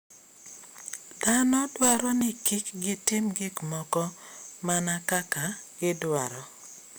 Dhano dwaro ni kik gitim gik moko mana kaka gidwaro.